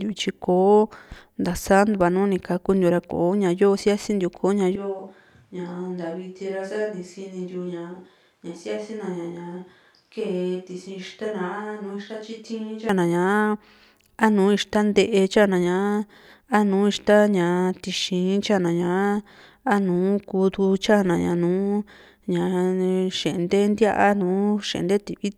ntiu tyi kò´o ntasantua ni kakuntiu ra ko´ña yo siaisntiu kò´o ña yo ntaa viti ra sani sinintiu ña ña siasina ñaa kee tisi ixta na a nùù ixta tyiti´n tyana ña a a nùù ixta ntee tyana ña a nùù ixta tixi´n tyana ña a a nu kuutu tyana ña nùù xente ntía, xente tiviti